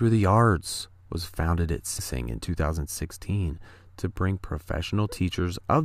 the Arts was founded at Sing Sing in 2016 to bring professional teachers of